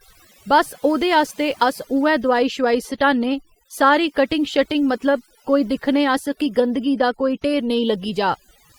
बस ओह्दे आस्तै अस उऐ दोआई शवाई सटा'ने सारी कटिंग शटिंग मतलब कोई दिक्खने अस कि गंदगी दा कोई ढेर नेईं लग्गी जा।